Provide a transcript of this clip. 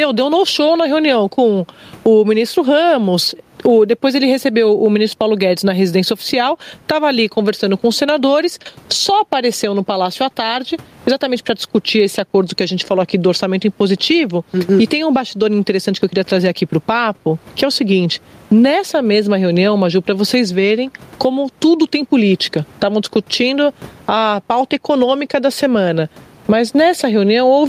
deu no show na reunião com o ministro Ramos, o, depois ele recebeu o ministro Paulo Guedes na residência oficial, estava ali conversando com os senadores, só apareceu no Palácio à tarde, exatamente para discutir esse acordo que a gente falou aqui do orçamento impositivo. Uhum. E tem um bastidor interessante que eu queria trazer aqui para o papo, que é o seguinte: nessa mesma reunião, Maju, para vocês verem como tudo tem política, estavam discutindo a pauta econômica da semana. Mas nessa reunião houve